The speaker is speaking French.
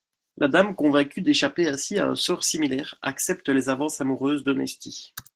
La dame convaincue d'échapper ainsi à un sort similaire, accepte les avances amoureuses d'Onesti.